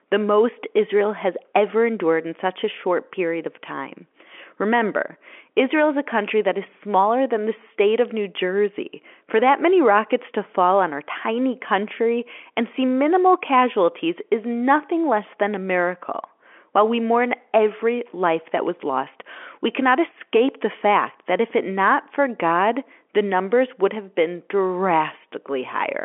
the most Israel has ever endured in such a short period of time. Remember, Israel is a country that is smaller than the state of New Jersey. For that many rockets to fall on our tiny country and see minimal casualties is nothing less than a miracle. While we mourn every life that was lost, we cannot escape the fact that if it not for God, the numbers would have been drastically higher.